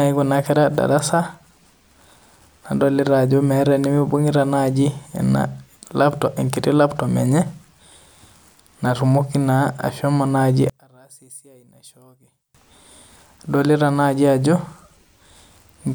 najii Kuna kera darasa nadolita Ajo meeta enimibungita enkiti laptop enye natumoki ashomo taasie esiai naishooki adolita naaji Ajo